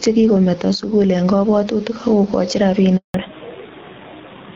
chekikometo sukul eng kabwatutik ak kokochi rabiinik kora